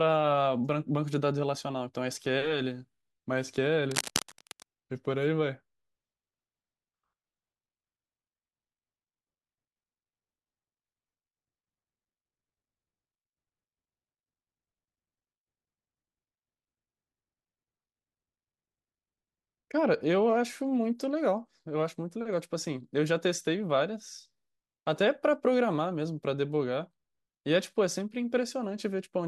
para banco de dados relacional. Então, SQL, MySQL e por aí vai. Cara, eu acho muito legal. Eu acho muito legal. Tipo assim, eu já testei várias, até para programar mesmo, para debugar. E é, tipo, é sempre impressionante ver, tipo, onde